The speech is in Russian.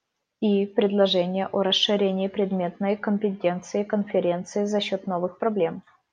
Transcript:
и предложения о расширении предметной компетенции Конференции за счет новых проблем.